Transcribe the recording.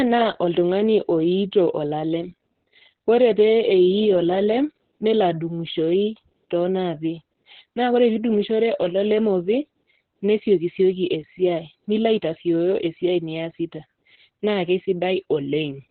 naa oltung'ani ooito olalem, ore pee eiii elalem nelo adung'ishoi too inaapi, naa ore pee idungishore olalem opi, nesiokisioki esiai nilo aitasioyo esiai niasita, naa keaisidai oleng'.